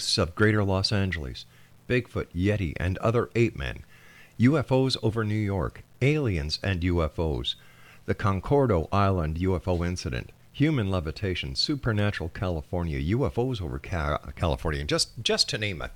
of Greater Los Angeles, Bigfoot, Yeti, and Other Ape Men, UFOs Over New York, Aliens and UFOs, The Concordo Island UFO Incident, Human Levitation, Supernatural California, UFOs Over Ca- California, and just, just to name a